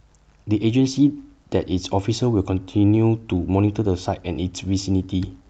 the agency that its officers will continue to monitor the site and its vicinity